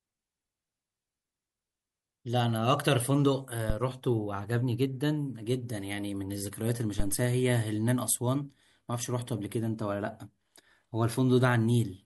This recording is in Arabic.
لا أنا أكتر فندق آه، روحته وعجبني جدا جدا يعني من الذكريات اللي مش هنساها هي هلنان أسوان معرفش روحته قبل كده أنت ولا لأ هو الفندق ده على النيل